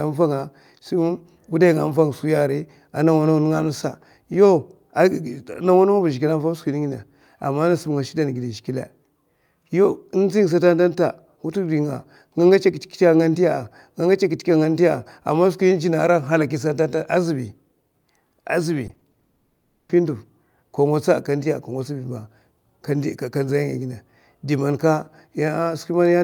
yawa sai wudainga avanga skwi a riy, ndawa ndawa ba ka zhigilè agau ginè kaèa, ama ndzi nga sata nga ngèchè skwi kwutè kwutè nga ndiya aman skwi n'jina ara ahalaki a ngachè asaɓi